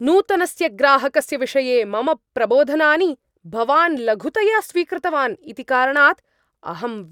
नूतनस्य ग्राहकस्य विषये मम प्रबोधनानि भवान् लघुतया स्वीकृतवान् इति कारणाद् अहं